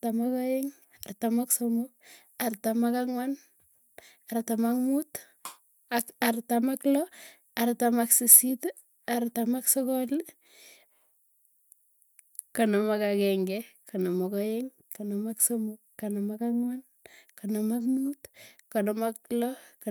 ak aeng, artam ak somok artam ak angwan, artam ak muut artam ak loo, artam ak tisap, artam ak sisit, artam ak sokol, konom, konom ak ageng'e, konom ak aeng, konom ak somok, konom ak ang'wan, konom ak muut, konoom ak loo,